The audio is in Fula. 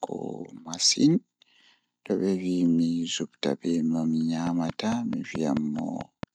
hasin tobe vee mi supta mo mi nyamdata mi wiyan